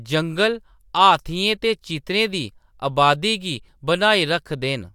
जंगल हाथियें ते चित्तरें दी अबादी गी बनाई रखदे न।